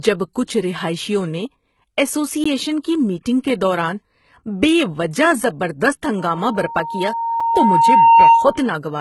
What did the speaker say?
جب کچھ رہائشیوں نے ایسوسی ایشن کی میٹنگ کے دوران بے وجہ زبردست ہنگامہ برپا کیا تو مجھے بہت ناگوار